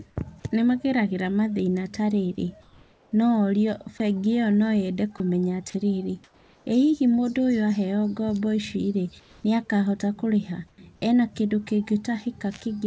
nĩ mageragĩra mathĩna ta rĩrĩ no orio, bengi iyo no yende kũmenya atĩrĩrĩ, ĩ hihi mũndũ ũyũ aheyo ngombo ici rĩ, nĩ akahota kũrĩha, ena kĩndũ kĩngĩtahĩka